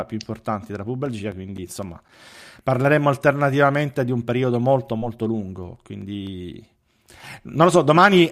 più importanti della pubalgia, quindi insomma parleremmo alternativamente di un periodo molto molto lungo, quindi non lo so, domani